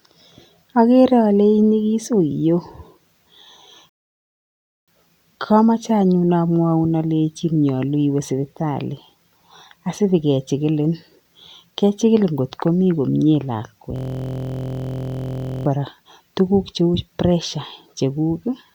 Akere ale inyikis. Kamoche anyun amwoun alechin nyolu iwe sipitali asipikechikilin. Kechikil nkot komi komie lakwet, kora tuguk cheu pressure cheguk,